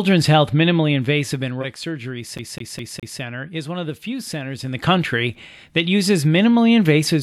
Children's Health Minimally Invasive and Robotic Surgery Center is one of the few centers in the country that uses minimally invasive